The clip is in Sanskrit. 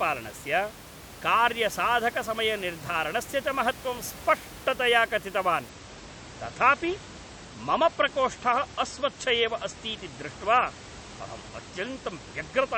समयपालनस्य, कार्यसाधकसमयनिर्धारणस्य च महत्त्वं स्पष्टतया कथितवान् । तथापि मम प्रकोष्ठः अस्वच्छ एव अस्तीति दृष्ट्वा अहम् अत्यन्तं व्यग्रताम्